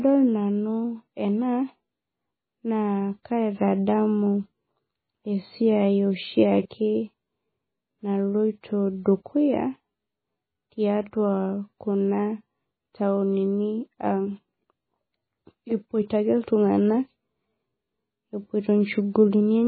nanu ena na kaitadamu esiai oshiake naloito dukuya tiatua kuna tauni aang epoito ake ltunganak epoito nchugulini